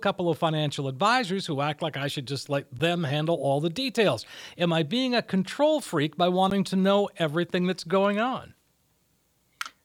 couple of financial advisors who act like I should just let them handle all the details. Am I being a control freak by wanting to know everything that's going on?